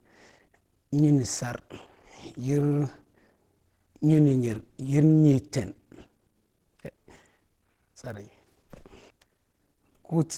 nyinesar yir na nyo na nyer yir nyiteen kai sorry kuti